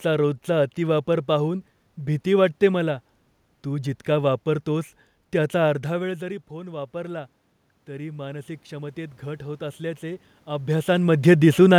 रोजचा अतिवापर पाहून भीती वाटते मला. तू जितका वापरतोस त्याचा अर्धा वेळ जरी फोन वापरला तरी मानसिक क्षमतेत घट होत असल्याचे अभ्यासांमध्ये दिसून